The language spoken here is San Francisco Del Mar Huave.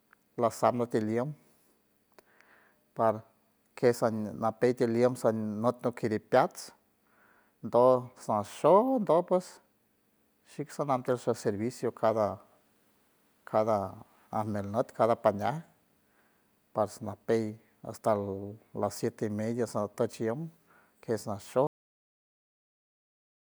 lasam nati liem par kes sa napey tiliem sanut nokiripeats doj sa shoj doj pues shik sanam tiel sa servicio cada cada ajmelnüt cada pañaj pas majey hasta las siete y media satuch iem kej nashoj